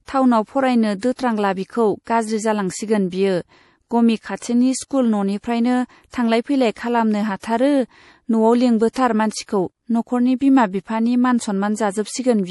थावनाव फरायनो दोत्रांला बिखौ गाज्रि जालांसिगोन बियो गमि खाथिनि स्कुल ननिफ्रायनो थांलाय फैलाय खालामनो हाथारो नआव लिंबोथार मानसिखौ नखरनि बिमा बिफानि मान सम्मान जाजोब सिगोन